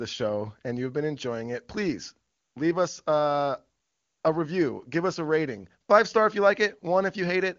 the show and you've been enjoying it, please leave us uh, a review, give us a rating. Five star if you like it, one if you hate it.